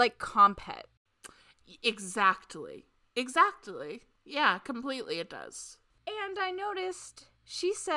like compet. Exactly. Exactly. Yeah, completely it does. And I noticed she